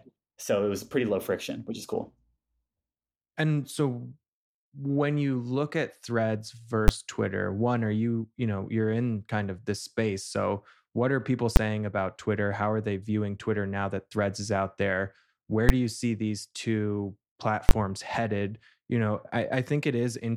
So it was pretty low friction, which is cool. And so when you look at threads versus Twitter, one, are you, you know, you're in kind of this space. So what are people saying about Twitter? How are they viewing Twitter now that threads is out there? Where do you see these two platforms headed? You know, I, I think it is